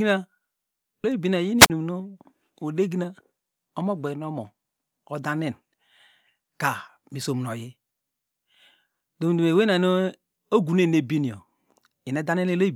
ibina iyinu inamu odeyna omobernomo odanenka misomuoyi domdom ewey nanu oguneni mu ebinio enedanen edo